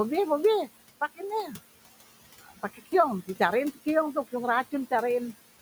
biye pok biye pake keong, dicariin tuh keong racun, dicariin,